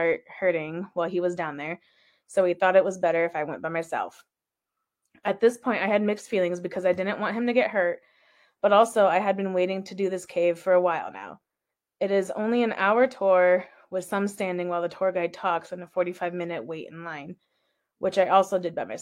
hurting while he was down there, so he thought it was better if I went by myself. At this point, I had mixed feelings because I didn't want him to get hurt but also I had been waiting to do this cave for a while now. It is only an hour tour with some standing while the tour guide talks and a 45 minute wait in line, which I also did by